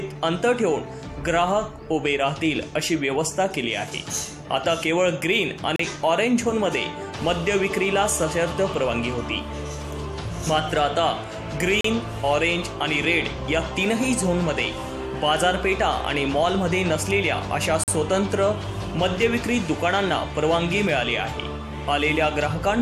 अंतर ठेवून ग्राहक उभे राहतील अशी व्यवस्था केली आहे आता केवळ ग्रीन आणि ऑरेंज झोनमध्ये मद्य विक्रीला सशर्त परवानगी होती मात्र आता ग्रीन ऑरेंज आणि रेड या तीनही झोनमध्ये बाजारपेठा आणि मॉलमध्ये नसलेल्या अशा स्वतंत्र मद्यविक्री दुकानांना परवानगी मिळाली आहे आलेल्या ग्राहकांमध्ये